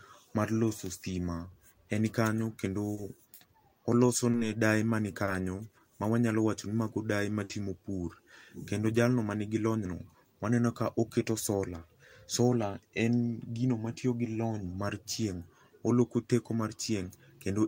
mar loso stima en kanyo kendo oloso ne dae man kanyo ma wanyalo wachoni mago daye matimo pur. kendo jalno manigi lony no wanenoka keto solar. Solar en gino matiyo gi lony mar chieng, oloko teko mar chieng kendo